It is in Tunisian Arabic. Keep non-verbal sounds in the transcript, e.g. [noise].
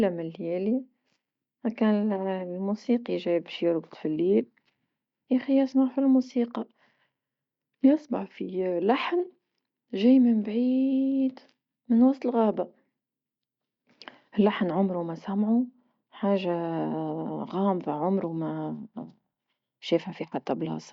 من ليالي كان [noise] الموسيقي جاي باش يرقد في [noise] الليل ياخي يسمع في الموسقى، يسمع في لحن جاي من بعيد من وسط الغابة لحن عمرو ما سمعو حاجة [hesitation] غامضة عمرو ما [hesitation] شافها في حتى بلاصة،